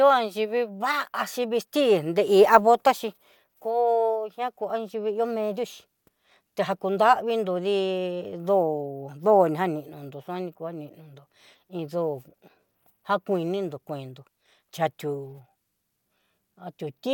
ihó'a xhi vivaxhi vistir nreí, ta xhí koo ña ko anrivii ihó mejixhí, tejan ku nravinró dii ndo ndó, ñanindo sua ni kua nindono iin ndo jakuii nindo kuendo chatiú